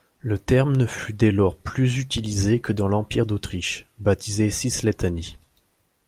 Le terme ne fut dès lors plus utilisé que dans l'Empire d'Autriche, baptisé Cisleithanie.